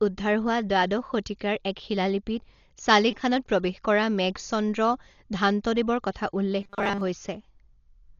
উদ্ধাৰ হোৱা দ্বাদশ শতিকাৰ এক শিলালিপিত ছালেখানাত প্ৰৱেশ কৰা মেঘচন্দ্ৰ দ্ধান্তদেৱৰ কথা উল্লেখ কৰা হৈছে।